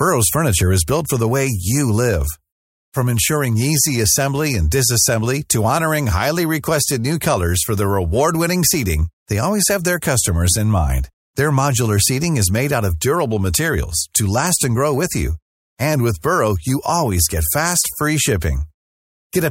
بروز furniture way you leave from ensuring you see assemblies highly request news seating seating is made odd F table materials to last and grow with you and with Burrow you always get fast free shipping